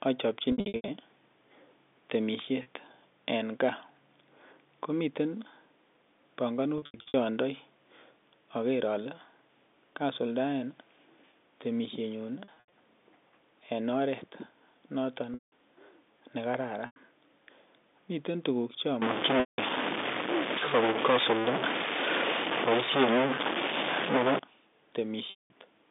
achopchinikei temisiet en gaa, komiten banganutik cho andoi aker ale kasuldaen ii temisienyun ii en oret noton ne kararan, miten tukuk chomokchinikei sikobit kosulda boisienyun nebo temisiet,